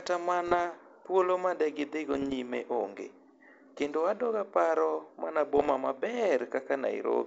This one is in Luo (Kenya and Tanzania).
kata mana thuolo madegidhigo nyime onge. Kendo adogo aparo mana boma maber kaka Nairobi.